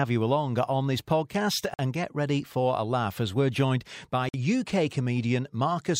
have you along on this podcast and get ready for a laugh as we're joined by UK comedian Markus